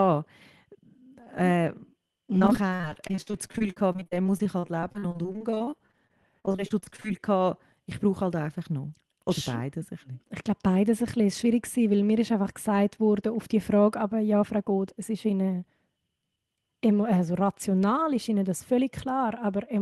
gehabt? Äh, Mhm. Nachher, hast du das Gefühl gehabt, mit dem muss ich halt leben und umgehen? Oder hast du das Gefühl gehabt, ich brauche halt einfach noch? Oder beides ein bisschen? Ich glaube, beides ein bisschen. Es war schwierig, weil mir ist einfach gesagt wurde auf die Frage, aber ja, Frau Gott, es ist Ihnen also rational ist ihnen das völlig klar, aber